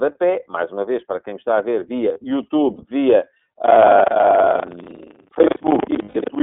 rodapé, mais uma vez, para quem está a ver via YouTube, via hum, Facebook e via